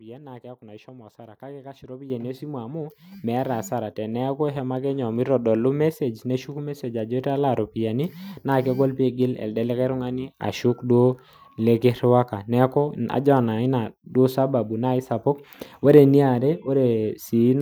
iropiyiani naa keaku na ishomo asara, kake ore enkoitoi esimu amuu meata asara teneaku ake eshomoinyi, meitodolu ilmesej neshuku ilmesej ajo italiano iropiyiani naa kegol oeigil alde likae tungani ashu duo likiruaku naaku ajo nanu, nai nanu ina duo osababu nai sapuk. Ore neare, ore sii